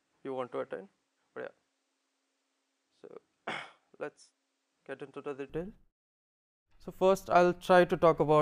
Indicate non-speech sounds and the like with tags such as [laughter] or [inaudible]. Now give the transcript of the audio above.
you want to attend so [coughs] let's get into the detail so first i'll try to talk about